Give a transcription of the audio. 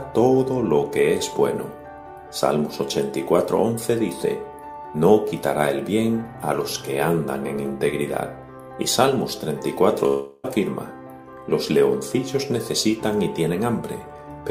todo lo que es bueno. Salmos 84:11 dice, No quitará el bien a los que andan en integridad. Y Salmos 34:10 afirma, Los leoncillos necesitan y tienen hambre,